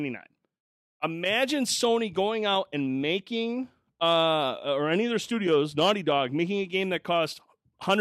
nine. Imagine Sony going out and making uh, or any of their studios, Naughty Dog, making a game that cost